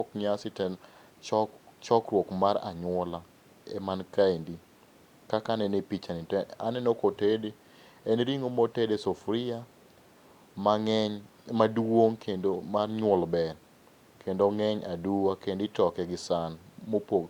kaok nyasi to en chokruok mar anyuola ema nikaendi kaka anene epichani. Aneno kotede, en ring'o moted e sufuria mang'eny maduong' kendo mar sufuria mar nyuol ber, kendo ong'eny aduwa kendo itoke gi san